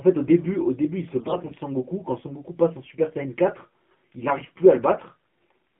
fait, au début, au début, il se bat contre Son Goku. Quand Son Goku passe en Super Saiyan quatre il n'arrive plus à le battre.